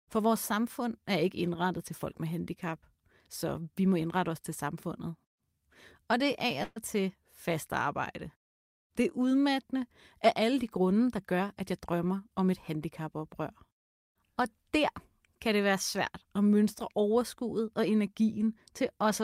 For vores samfund er ikke indrettet til folk med handicap, så vi må indrette os til samfundet. Og det er af og til fast arbejde. Det er udmattende af alle de grunde, der gør, at jeg drømmer om et handicapoprør. Og der kan det være svært at mønstre overskuddet og energien til også